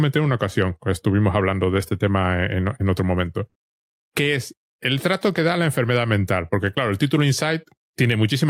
comenté en una ocasión, estuvimos hablando de este tema en, otro momento, que es el trato que da la enfermedad mental, porque claro, el título Insight tiene muchísimas